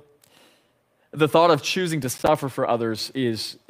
the thought of choosing to suffer for others is,